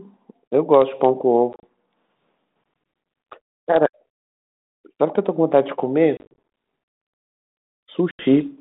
eu gosto de pão com ovo. Cara, sabe o que eu tô com vontade de comer? Sushi.